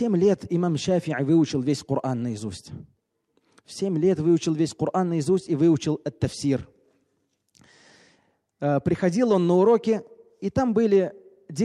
семь лет имам Шафи выучил весь Коран наизусть. В семь лет выучил весь Коран наизусть и выучил ат-тафсир. Э, приходил он на уроки, и там были